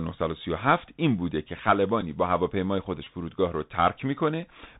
1937 این بوده که خلبانی با هواپیمای خودش فرودگاه رو ترک میکنه